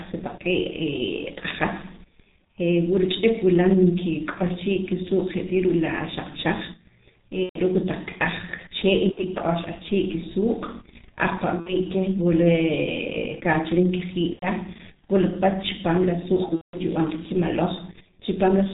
qa'sa taqee' q'ajas wula ch'ip wulam nkik'ol chii' kisuuq' je' tii ruu' la xaq chaj ruu' kotaq k'aj chee' nkik'ol ar chii' kisuuq' ahpa' wii' keh wula kaacha reh nkijii'la wula pach chi paam la suuq' nkib'an qa kimaloj chi paam la